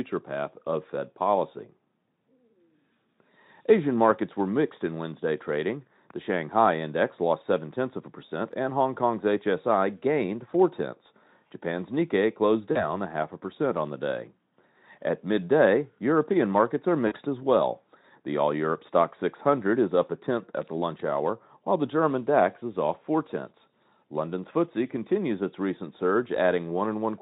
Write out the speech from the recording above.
future path of Fed policy. Asian markets were mixed in Wednesday trading. The Shanghai index lost seven tenths of a percent, and Hong Kong's HSI gained four tenths. Japan's Nikkei closed down a half a percent on the day. At midday, European markets are mixed as well. The All Europe Stock 600 is up a tenth at the lunch hour, while the German DAX is off four tenths. London's FTSE continues its recent surge, adding one and one